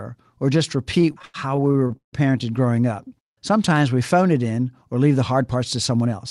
or just repeat how we were parented growing up. Sometimes we phone it in or leave the hard parts to someone else.